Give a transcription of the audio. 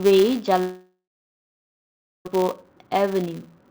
Way Jalan Poh Avenue